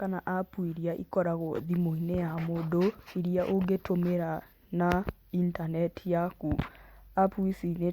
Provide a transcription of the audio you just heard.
kana apps irĩa ikoragwo thimũ-inĩ ya mũndũ, iria ũngĩtũmĩra na intaneti yaku, apps ici